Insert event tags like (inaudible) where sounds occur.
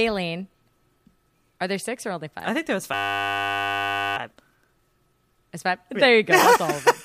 scalene. Are there six or only five? I think there was five. It's five? Yeah. There you go. That's all of them. (laughs)